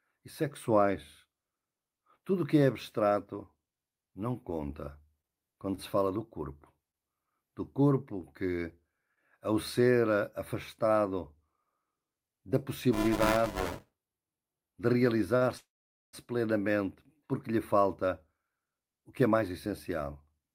e sexuais. Tudo o que é abstrato não conta quando se fala do corpo. Do corpo que, ao ser afastado da possibilidade de realizar-se plenamente, porque lhe falta o que é mais essencial,